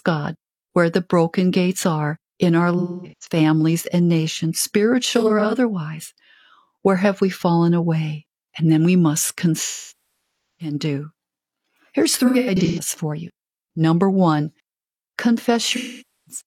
God where the broken gates are in our lives, families, and nations, spiritual or otherwise. Where have we fallen away? And then we must consider do. Here's three ideas for you. Number one, confess